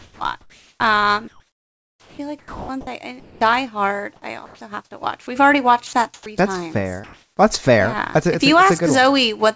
to watch. Um, I feel like all the ones I in Die Hard, I also have to watch. We've already watched that three that's times. That's fair that's fair. Yeah. That's a, if you a, ask Zoe one. what